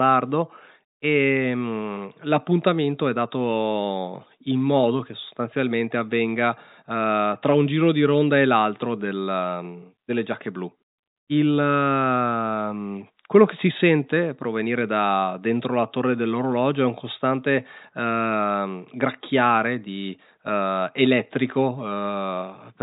tardo e ehm, mh, l'appuntamento è dato in modo che sostanzialmente avvenga eh, tra un giro di ronda e l'altro del, delle giacche blu il, ehm, quello che si sente provenire da dentro la torre dell'orologio è un costante eh, gracchiare di eh, elettrico eh,